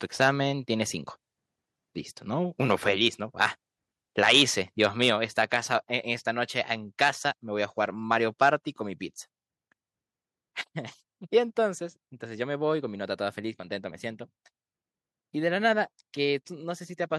tu examen, tienes cinco. Listo, ¿no? Uno feliz, ¿no? Ah, la hice. Dios mío, esta casa, e- esta noche en casa me voy a jugar Mario Party con mi pizza. Y entonces, entonces yo me voy con mi nota toda feliz, contento me siento. Y de la nada, que tú- no sé si te ha